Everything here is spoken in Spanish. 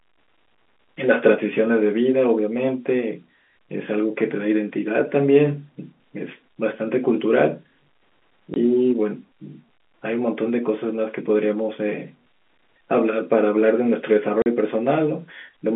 En las transiciones de vida, obviamente, es algo que te da identidad también, es bastante cultural. Y bueno, hay un montón de cosas más que podríamos eh, hablar para hablar de nuestro desarrollo personal, ¿no? Lo